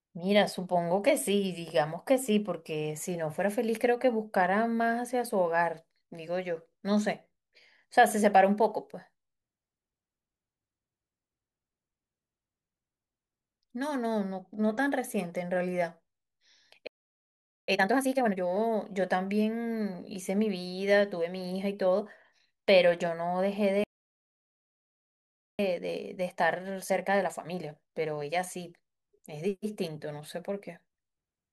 Mira, supongo que sí, digamos que sí, porque si no fuera feliz creo que buscara más hacia su hogar, digo yo, no sé. O sea, se separa un poco, pues. No, no, no, no tan reciente en realidad. Eh, tanto es así que bueno, yo, yo también hice mi vida, tuve mi hija y todo, pero yo no dejé de, de, de estar cerca de la familia, pero ella sí, es di- distinto, no sé por qué.